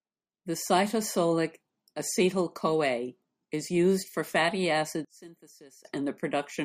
The cytosolic acetyl-CoA is used for fatty acid synthesis and the production